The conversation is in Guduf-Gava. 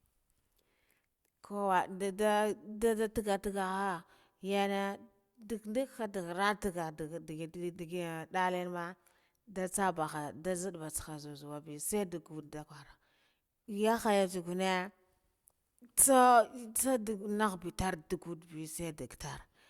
kawar nda dah tagga taggaha nyune dak ndukha khara tagga ndiga dake enna ma nda tsabaha nda nbidd bah zuzuwube sai zug da parah, yahe tsagana tsatsa dagga nhabe tar duganabe sai daggatar